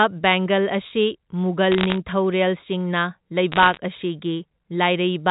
ꯕꯦꯡꯒꯜ ꯑꯁꯤ ꯃꯨꯘꯜ ꯅꯤꯡꯊꯧꯔꯦꯜꯁꯤꯡꯅ ꯂꯩꯕꯥꯛ ꯑꯁꯤꯒꯤ ꯂꯥꯏꯔꯩꯕꯥꯛ